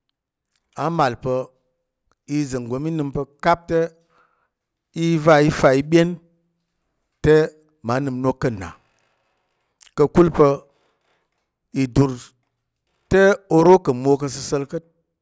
a màl pa̱ iza̱ nggo mí nəm pa̱ kap te, i va i fa i ɓyen te ma nəm inok ka̱ nna, ka̱kul pa̱ idur te oro ka̱ mmwo ka̱ səsa̱l ka̱t